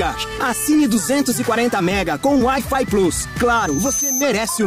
Assine 240 mega com Wi-Fi Plus. Claro, você merece o